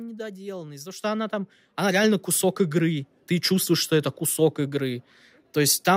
недоделанная, за что она там... Она реально кусок игры. Ты чувствуешь, что это кусок игры. То есть